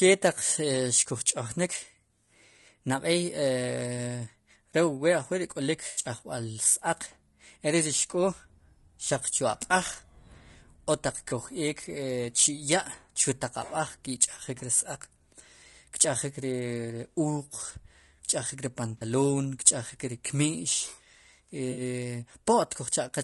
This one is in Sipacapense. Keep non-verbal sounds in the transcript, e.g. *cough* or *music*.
taq xkuj ch'ojnik nab'ey e *hesitation* re wu we ajwi' k'olik ch'ajb'al s-aaq ri xk'o xaq chu ab'aj o taq kuj eek chi' ya'chu taq ab'aj ki'ch'ajik ri s-aq kch'ajik ri uq kch'ajik ri pantaloon kch'ajik ri kmi'x po't kuj cha'qe